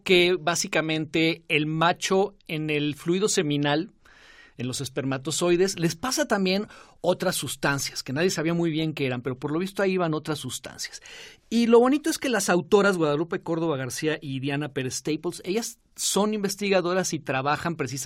que básicamente el macho en el fluido seminal en los espermatozoides, les pasa también otras sustancias, que nadie sabía muy bien qué eran, pero por lo visto ahí iban otras sustancias. Y lo bonito es que las autoras, Guadalupe Córdoba García y Diana Pérez Staples, ellas son investigadoras y trabajan